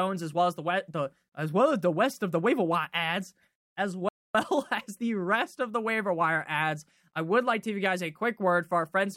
Jones as well as the, we- the as well as the west of the waiver wire ads, as well as the rest of the waiver wire ads. I would like to give you guys a quick word for our friends